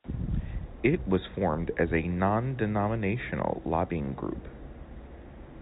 It was formed as a non-denominational lobbying group.